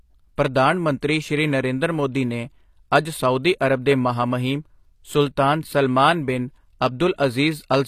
ਪ੍ਰਧਾਨ ਮੰਤਰੀ ਸ੍ਰੀ ਨਰਿੰਦਰ ਮੋਦੀ ਨੇ ਅੱਜ ਸਊਦੀ ਅਰਬ ਦੇ ਮਹਾਮਹਿਮ ਸੁਲਤਾਨ ਸਲਮਾਨ ਬਿਨ ਅਬਦੁਲਅਜ਼ੀਜ਼ ਅਲ